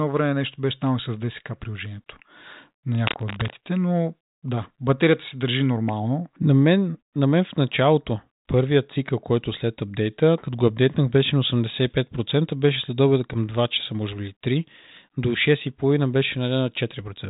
едно време нещо беше станало с DSK приложението на някои от бетите, но да, батерията се държи нормално. На мен, на мен в началото, първият цикъл, който след апдейта, като го апдейтнах беше на 85%, беше след обеда към 2 часа, може би 3, до 6,5 беше на 4%. Mm-hmm,